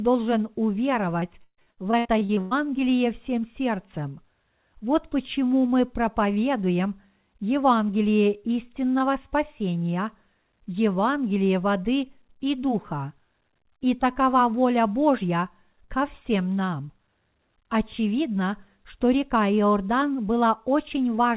должен уверовать в это Евангелие всем сердцем. Вот почему мы проповедуем Евангелие истинного спасения, Евангелие воды и духа. И такова воля Божья ко всем нам. Очевидно, что река Иордан была очень